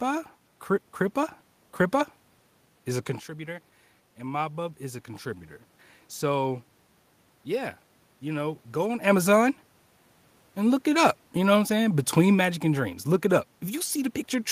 Kripa, Kripa is a contributor and bub is a contributor. So, yeah, you know, go on Amazon and look it up. You know what I'm saying? Between Magic and Dreams, look it up. If you see the picture,